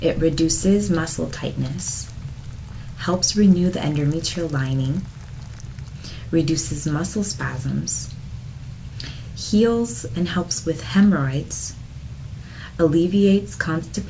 It reduces muscle tightness, helps renew the endometrial lining, reduces muscle spasms, heals and helps with hemorrhoids, alleviates